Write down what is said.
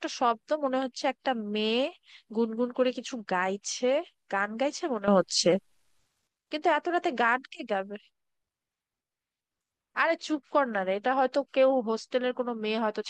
একটা শব্দ মনে হচ্ছে একটা মেয়ে গুনগুন করে কিছু গাইছে গান গাইছে মনে হচ্ছে কিন্তু এত রাতে গান কে গাবে আরে চুপ কর না রে এটা হয়তো কেউ হোস্টেলের কোনো মেয়ে হয়তো